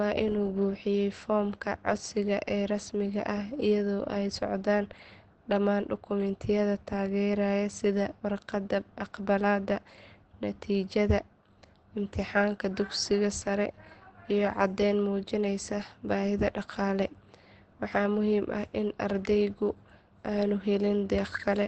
waa inuu buuxiyey foomka codsiga ee rasmiga ah iyadoo ay la socdaan dhammaan dukumiintiyada taageeraya sida warqadda aqbalaadda, natiijada imtixaanka dugsiga sare, iyo caddeyn muujinaysa baahida dhaqaale. Waxaa muhiim ah in ardaygu aanu helin deeq kale